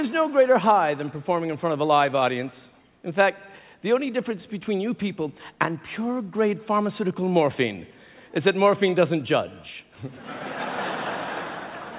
no greater high than performing in front of a live audience. In fact, the only difference between you people and pure grade pharmaceutical morphine is that morphine doesn't judge.